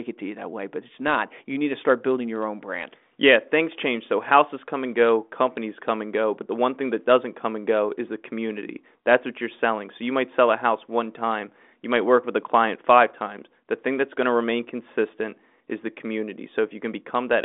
it to you that way, but it's not. You need to start building your own brand. Yeah, things change. So houses come and go, companies come and go, but the one thing that doesn't come and go is the community. That's what you're selling. So you might sell a house one time, you might work with a client five times. The thing that's going to remain consistent is the community. So if you can become that